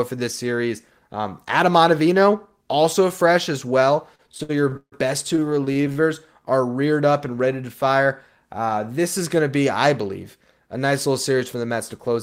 for this series. Um, Adam Ottavino, also fresh as well. So your best two relievers are reared up and ready to fire. Uh, this is going to be, I believe, a nice little series for the Mets to close